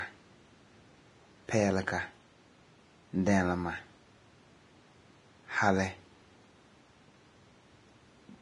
pɛɛlega, dɛlema, halɛ,